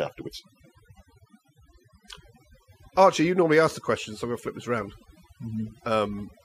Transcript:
afterwards. Archie, you normally ask the question, so I'm going to flip this around. Mm-hmm. Um,